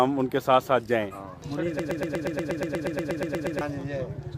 हम उनके साथ साथ जाएँ छोटे छोटे